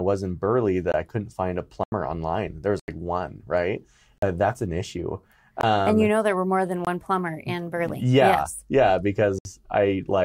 was in Burley that I couldn't find a plumber online. There was like one, right? Uh, that's an issue. Um, and you know there were more than one plumber in Burley. Yeah, yes. yeah, because I like